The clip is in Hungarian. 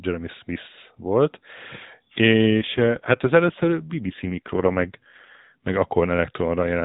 Jeremy Smith volt, és eh, hát ez először BBC Mikróra, meg, meg Akorn Elektronra jelent